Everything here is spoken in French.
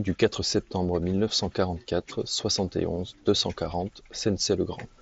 du quatre Septembre mille neuf cent quarante-quatre, soixante et onze, deux cent quarante Sennecey-le-Grand